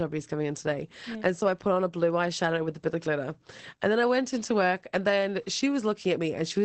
Tilbury's coming in today. Yeah. And so I put on a blue eyeshadow with a bit of glitter. And then I went into work, and then she was looking at me and she